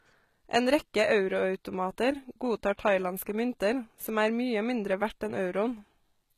En rekke euro-automater godtar thailandske mynter , som er mye mindre verdt enn euroen.